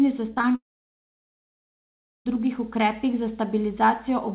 sestanki drugih ukrepih za stabilizacijo